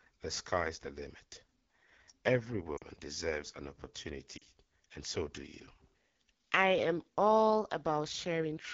the sky's the limit. Every woman deserves an opportunity, and so do you. I am all about sharing